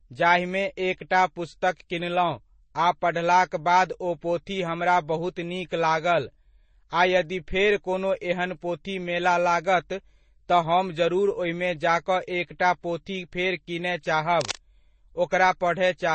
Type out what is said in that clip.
जाहिमे एकटा पुस्तक किनलहुँ आ पढ़लाक बाद ओ पोथी हमरा बहुत नीक लागल आ यदि फेर कोनो एहन पोथी मेला लागत तऽ हम जरूर ओहिमे जा कऽ एकटा पोथी फेर कीनय चाहब, ओकरा पढ़य